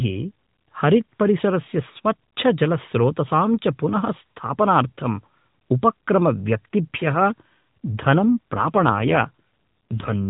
हरित्परिसरस्य स्वच्छजलस्रोतसां च पुनःस्थापनार्थं उपक्रम व्यक्तिभ्यः धनं प्रापणाय